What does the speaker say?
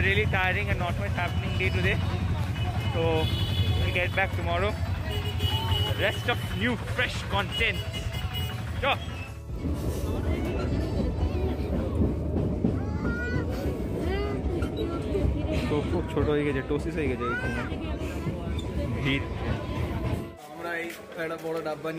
really tiring and not much happening day today. So we'll get back tomorrow. The rest of new fresh content. Sure. तो खूब छोटो हो गए टोसी से ही गए ভিড় আমরা এই একটা বড় ডাব্বা